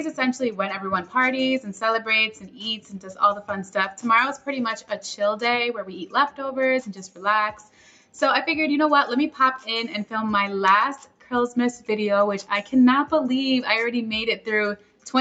is essentially when everyone parties and celebrates and eats and does all the fun stuff. Tomorrow is pretty much a chill day where we eat leftovers and just relax. So I figured, you know what, let me pop in and film my last Curlsmas video, which I cannot believe I already made it through